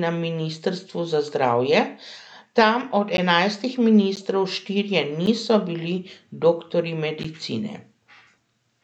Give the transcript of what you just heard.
na ministrstvu za zdravje, tam od enajstih ministrov štirje niso bili doktorji medicine.